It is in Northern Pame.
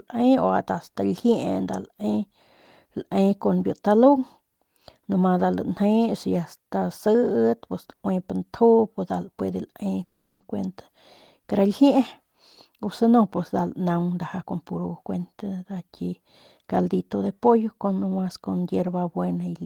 lajuu nda lae y asta ljiee nda lae lae kun biu talung numas nda lanjeus y ya nda stasiit u stauip nju y nda puede lae kuent kara ijiee o si no nda ndaja lanaung kun puro kuent nda ki caldito de pollo nomas con yerbabuena y